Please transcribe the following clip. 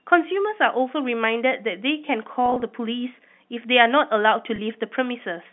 consumers are also reminded that they can call the police if they are not allowed to leave the premises